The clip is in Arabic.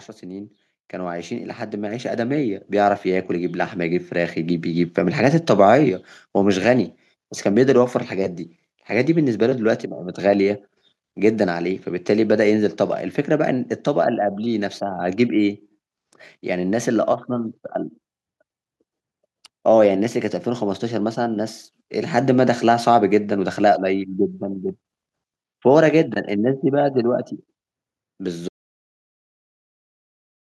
عشر سنين كانوا عايشين إلى حد ما عيشة آدمية بيعرف ياكل يجيب لحمة يجيب فراخ يجيب يجيب فمن الحاجات الطبيعية هو مش غني بس كان بيقدر يوفر الحاجات دي الحاجات دي بالنسبة له دلوقتي بقت غالية جدا عليه فبالتالي بدأ ينزل طبقة الفكرة بقى إن الطبقة اللي قبليه نفسها هتجيب إيه يعني الناس اللي أصلا اه يعني الناس اللي كانت 2015 مثلا ناس لحد ما دخلها صعب جدا ودخلها قليل جدا جدا فورة جدا الناس دي بقى دلوقتي بالظبط